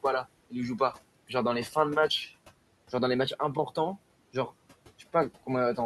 pas là. Il les joue pas. Genre dans les fins de match, genre dans les matchs importants, genre, je sais pas comment. Attends,